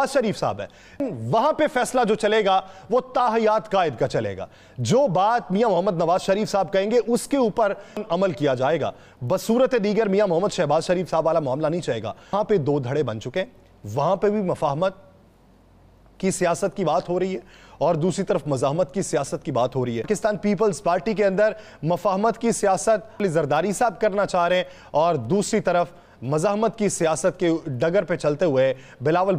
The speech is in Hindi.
शरीफ साहब है वहां पे फैसला जो चलेगा वो ताहयात कायद का चलेगा जो बात मियां मोहम्मद नवाज शरीफ साहब कहेंगे उसके ऊपर अमल किया जाएगा बसूरत दीगर मियाँ मोहम्मद शहबाज शरीफ साहब वाला मामला नहीं चलेगा वहां पर दो धड़े बन चुके हैं वहां पर भी मफाहमत की सियासत की बात हो रही है और दूसरी तरफ मजामत की सियासत की बात हो रही है पाकिस्तान पीपल्स पार्टी के अंदर मफाहमत की सियासत अली जरदारी साहब करना चाह रहे हैं और दूसरी तरफ मजामत की सियासत के डगर पे चलते हुए बिलावल